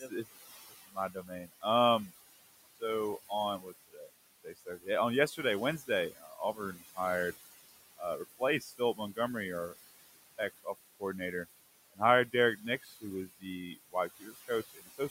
this, this, is this, this is my domain. Um, so on what's today? Today's Thursday. Yeah, on yesterday, Wednesday, uh, Auburn hired, uh, replaced Philip Montgomery, our ex office coordinator, and hired Derrick Nix, who was the wide receivers coach and associate